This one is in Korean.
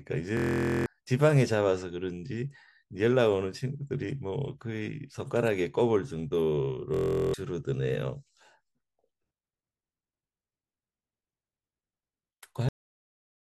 이제는 지방에 잡아서 그런지 연락 오는 친구들이 뭐 거의 손가락에 꼽을 정도로 줄어드네요. 관리라기보다는